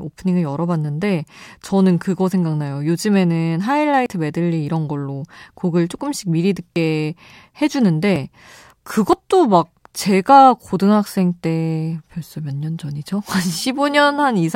오프닝을 열어봤는데 저는 그거 생각나요. 요즘에는 하이라이트 메들리 이런 걸로 곡을 조금씩 미리 듣게 해주는데 그것도 막 제가 고등학생 때 벌써 몇 년 전이죠? 한 15년 한